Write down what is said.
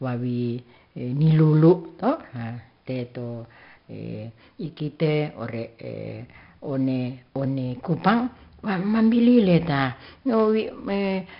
wa wi nilulu to haa te to ikite ore' one one kupang mambilile ta no wi